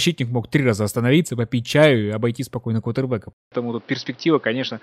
защитник мог три раза остановиться, попить чаю и обойти спокойно квотербека. Поэтому тут перспектива, конечно,